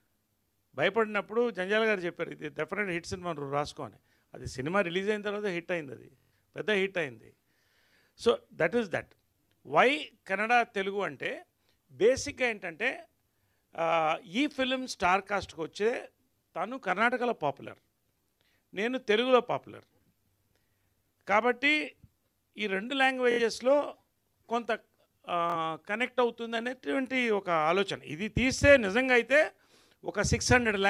భయపడినప్పుడు జంజాల గారు చెప్పారు ఇది డెఫినెట్ హిట్ సినిమా రాసుకోని అది సినిమా రిలీజ్ అయిన తర్వాత హిట్ అయింది అది పెద్ద హిట్ అయింది so that is that why Kannada Telugu అంటే బేసిక్గా ఏంటంటే ఈ ఫిలిం స్టార్ కాస్ట్కి వచ్చే తను కర్ణాటకలో పాపులర్ నేను తెలుగులో పాపులర్ కాబట్టి ఈ రెండు లాంగ్వేజెస్లో కొంత కనెక్ట్ అవుతుంది అనేటువంటి ఒక ఆలోచన ఇది తీస్తే నిజంగా అయితే ఒక సిక్స్ హండ్రెడ్